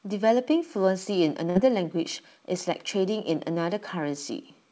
developing fluency in another language is like trading in another currency